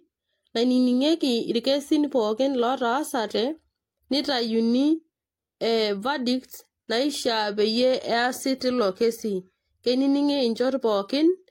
nainingieki pookin lootaasate nitayuni verdicts naishiaa peyie easi tilo kesi. keininingi inchot pookin